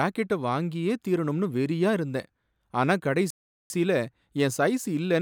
ஜாக்கெட்ட வாங்கியே தீரணும்னு வெறியா இருந்தேன், ஆனா கடையில என் சைஸ் இல்லனு